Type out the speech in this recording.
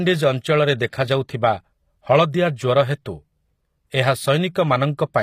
ଅଞ୍ଚଳରେ ଦେଖାଯାଉଥିବା ହଳଦିଆ ଜ୍ୱର ହେତୁ ଏହା ସୈନିକମାନଙ୍କ ପାଇଁ